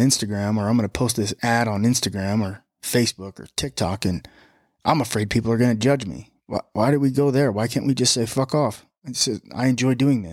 Instagram or I'm going to post this ad on Instagram or Facebook or TikTok. And I'm afraid people are going to judge me. Why, why do we go there? Why can't we just say, fuck off? I, just, I enjoy doing